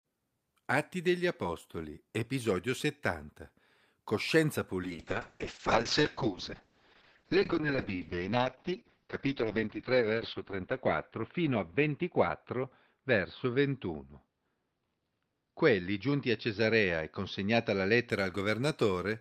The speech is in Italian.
Atti degli Apostoli, episodio 70. Coscienza pulita e false accuse. Leggo nella Bibbia in Atti, capitolo 23, verso 34, fino a 24, verso 21. Quelli, giunti a Cesarea e consegnata la lettera al governatore,